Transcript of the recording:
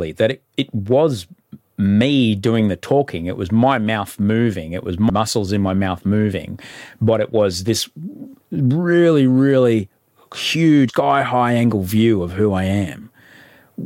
that it, it was me doing the talking. It was my mouth moving. It was my muscles in my mouth moving. But it was this really, really huge sky high angle view of who I am